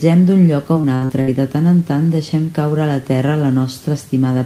d'un lloc a un altre, i de tant en tant deixem caure a la terra la nostra estimada